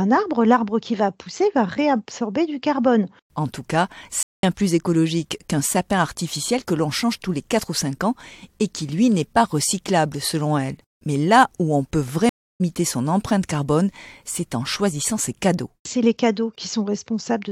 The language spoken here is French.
un arbre, l'arbre qui va pousser va réabsorber du carbone. En tout cas, c'est bien plus écologique qu'un sapin artificiel que l'on change tous les 4 ou 5 ans et qui, lui, n'est pas recyclable selon elle. Mais là où on peut vraiment limiter son empreinte carbone, c'est en choisissant ses cadeaux. C'est les cadeaux qui sont responsables de